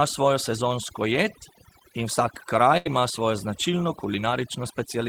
svojo sezonsko jed in vsak kraj ima svojo značilno kulinarično